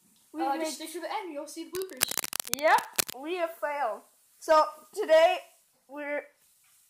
we uh, made... just stick to the end. You'll see the bloopers. Yep, we have failed. So today we're